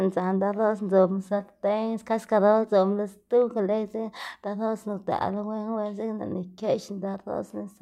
dzaná de arrosná dzobna lo sarten, kaskarol dzoꞌbná lo stuf lego dzekna dearrosná udëꞌla wen wen dzekna lëꞌna ikeꞌxná dearrosná lën